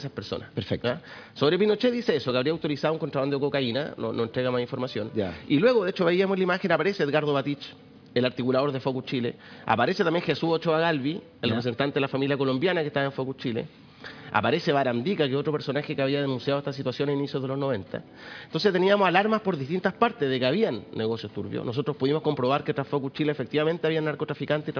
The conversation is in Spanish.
esas personas. Perfecto. Sobre Pinochet dice eso, que habría autorizado un contrabando de cocaína, no, entrega más información. Y luego, de hecho, veíamos la imagen, aparece Edgardo Batich, el articulador de Focus Chile. Aparece también Jesús Ochoa Galvi, el representante de la familia colombiana que estaba en Focus Chile. Aparece Barandica, que es otro personaje que había denunciado esta situación a inicios de los 90. Entonces teníamos alarmas por distintas partes de que habían negocios turbios. Nosotros pudimos comprobar que tras Focus Chile efectivamente había narcotraficantes y